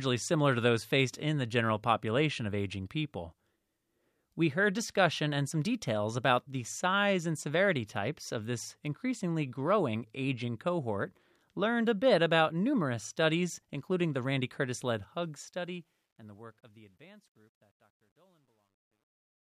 similar to those faced in the general population of aging people. We heard discussion and some details about the size and severity types of this increasingly growing aging cohort, learned a bit about numerous studies, including the Randy Curtis led HUG study and the work of the advance group that Dr. Dolan belongs to,